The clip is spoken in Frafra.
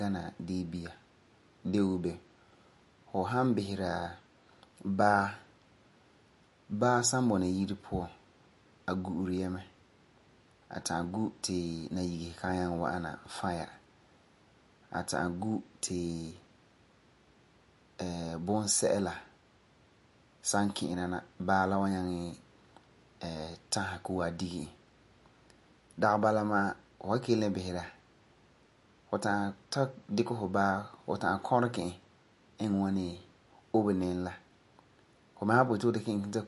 gana deebia. De wuu be, fu san bisera baa, baa san bɔna yire puan a gu'uri ya mɛ, a ta'am gu ti nayigesi kan ta'am wa'ana fae ya. A ta'am gu ti bunse'ela san kina na baa la wa nyaŋɛ tasɔ koo a dige e.